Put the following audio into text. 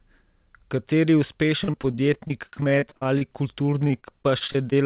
Kateri uspešen podjetnik, kmet ali kulturnik pa še